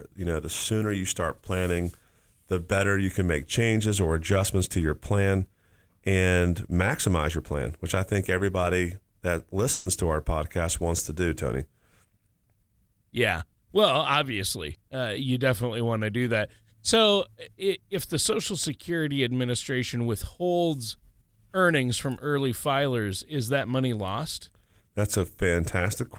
You know, the sooner you start planning, the better you can make changes or adjustments to your plan and maximize your plan, which I think everybody that listens to our podcast wants to do, Tony. Yeah. Well, obviously, uh, you definitely want to do that. So, if the Social Security Administration withholds earnings from early filers, is that money lost? That's a fantastic